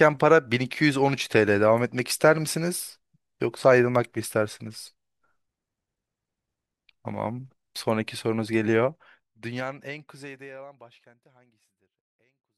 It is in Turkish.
para 1213 TL. Devam etmek ister misiniz? Yoksa ayrılmak mı istersiniz? Tamam. Sonraki sorunuz geliyor. Dünyanın en kuzeyde yer alan başkenti hangisidir? En